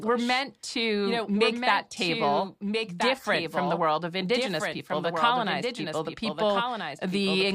English. You know, we're meant to make that table different from the world of indigenous people, the colonized people, the